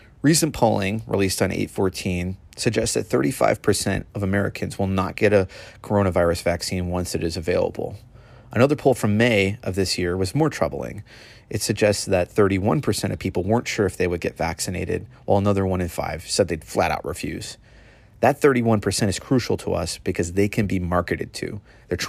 Recent polling released on 814 suggests that 35% of Americans will not get a coronavirus vaccine once it is available. Another poll from May of this year was more troubling. It suggests that 31% of people weren't sure if they would get vaccinated, while another one in five said they'd flat out refuse. That 31% is crucial to us because they can be marketed to. They're